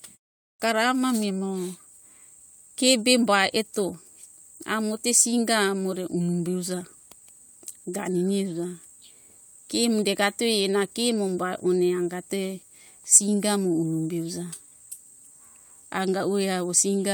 kakara amami mo ke be bai eto amo te singa amore umubiuza ganiniuza ke mudegato ena ke mumbai one angatoe singa mo umubiuza anga uwe awo singa